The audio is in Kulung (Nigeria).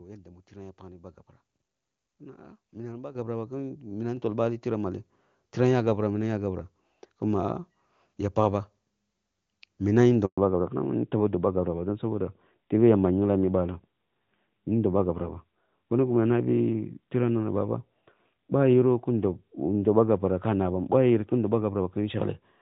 yadda mi tiroh ya pakni ba gapirah kina toh, minam ni ba gapirah ba kím toh bale tiram malen? Tiram ya gapīrah minam ehn birah gapīrah ba kin dob ba gapirah len? Minam yiri don ba gapirah kaina kai, minam yīn dob ba gapirah ba saboda, tebe yamba gyungla ah mi balam yīn dob ba gapirah ba, bohni gima mi nabi tiram na baba ba yeroh kun dob dob ba gapirah ka naban bwa yereh kín dob ba gapiraba kin shekleh.